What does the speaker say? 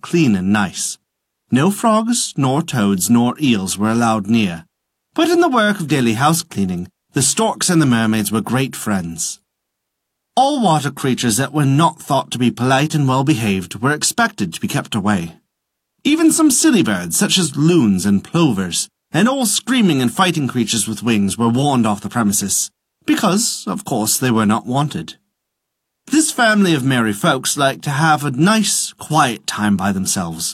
clean and nice. No frogs, nor toads, nor eels were allowed near, but in the work of daily house cleaning, the storks and the mermaids were great friends. All water creatures that were not thought to be polite and well behaved were expected to be kept away even some silly birds such as loons and plovers, and all screaming and fighting creatures with wings were warned off the premises, because, of course, they were not wanted. This family of merry folks liked to have a nice, quiet time by themselves,